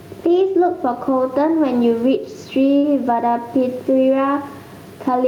please look for Coleton when you reach Sri Vadapathira